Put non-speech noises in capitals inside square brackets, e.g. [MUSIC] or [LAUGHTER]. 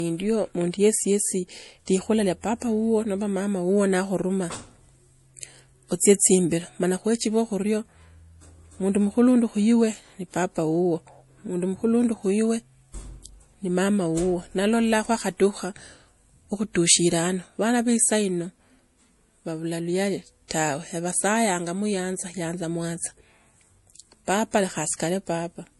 ne indio mundu yesi yesi likhula lya papa wuwo nomba mama wuwo nakhuruma, otsie chimbilo mala khuekibya khurio, mundu mukhulundu khuiwe ni papa uwo, mundu mukhulundu khuiwe ni mama wuwo, na alola kwakhatukha wo khutishile ano bana be saino babula luyali tawe, ebasayanga muyanza yanza mwanza [HESITATION] papa lekha ashikale papa,